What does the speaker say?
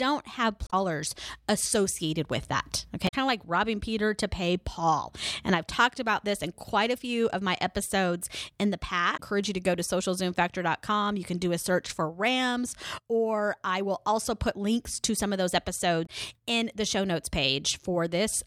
don't have dollars associated with that. Okay, kind of like robbing Peter to pay Paul. And I've talked about this in quite a few of my episodes in the past. encourage you to go to socialzoomfactor.com. You can do a search for RAMs, or I will also put links to some of those episodes in the show notes page for this